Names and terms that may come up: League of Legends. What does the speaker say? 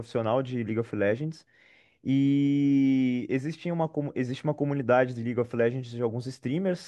profissional de League of Legends. E existia uma, comu- existe uma comunidade de League of Legends de alguns streamers,